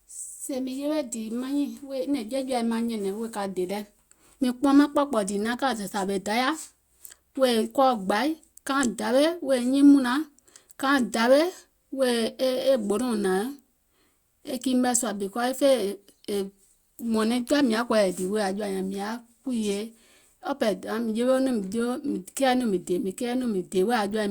Sèè mìŋ yewe dìì maŋ nyiìŋ nɛ̀ŋ jɛɛ̀jɛɛ̀ɛ maŋ nyɛ̀nɛ̀ŋ wèè ka dè lɛ mìŋ kpuɔŋ maŋ kpɔ̀kpɔ̀ dììnaŋ ka dȧwè dayȧ wèè kɔɔ gbȧi, kauŋ dawè wèè nyiiŋ mùnlaŋ, kauŋ dawè wèè e gbolòùŋ hnȧŋ e kii mɛ̀ sùȧ because e fè e e è mɔ̀ɔ̀nɛŋ jɔa mìŋ yaȧ kɔ̀ɔ̀yɛ̀ dìì wèè aŋ jɔ̀ȧ nyaŋ, mìŋ yaȧ kùwùè up and down